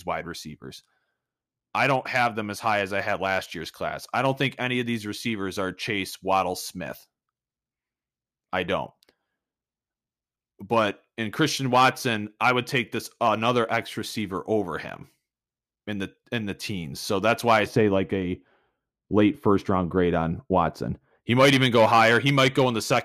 wide receivers. I don't have them as high as I had last year's class. I don't think any of these receivers are Chase, Waddle, Smith. I don't. But in Christian Watson, I would take this another X receiver over him in the in the teens. So that's why I say like a late first round grade on Watson. He might even go higher. He might go in the second